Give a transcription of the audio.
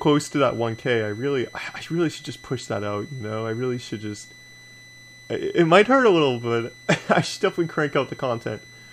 close to that 1K. I really, I really should just push that out. You know, I really should just. It might hurt a little, but I should definitely crank out the content.